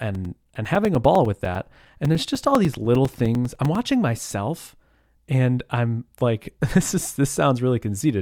and and having a ball with that, and there's just all these little things. I'm watching myself and I'm like, this is this sounds really conceited,